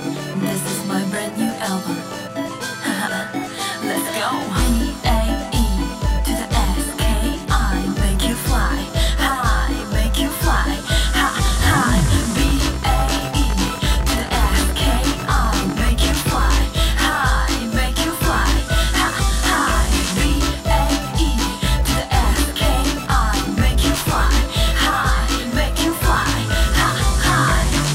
This is my brand new album. Let's go.